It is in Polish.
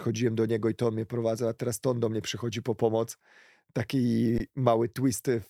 przychodziłem do niego i to on mnie prowadza, a teraz to on do mnie przychodzi po pomoc. Taki mały twist